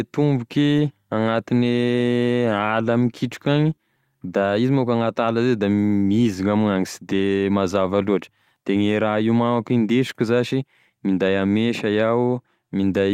tomboky agnatine ala mikitroka agna da izy manko agnaty ala izy da mizy gn'amignany sy de mazava loatry, de gne raha hiomagnako hindesiko zash minday amesa iaho minday